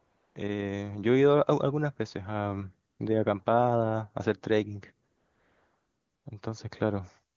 eh, yo he ido a- algunas veces a, de acampada, a hacer trekking. Entonces, claro.